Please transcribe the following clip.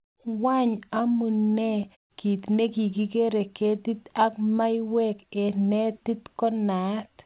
Wang amune kit nekigere ketit ak mauwek en netit ko naat?